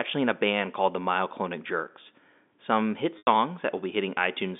actually in a band called the Myoclonic Jerks. Some hit songs that will be hitting iTunes